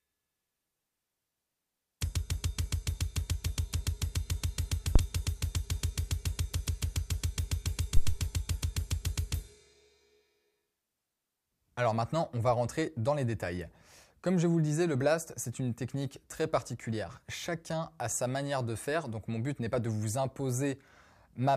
Alors maintenant, on va rentrer dans les détails. Comme je vous le disais, le blast, c'est une technique très particulière. Chacun a sa manière de faire, donc mon but n'est pas de vous imposer ma